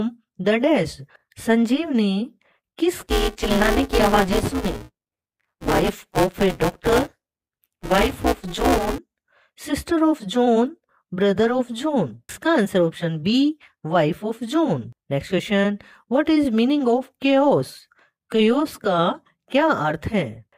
the dash. Sanjeev ने किसकी चिल्लाने की आवाजें सुनी wife of a doctor wife of John sister of John brother of John इसका answer option B wife of John next question what is meaning of chaos chaos का क्या अर्थ है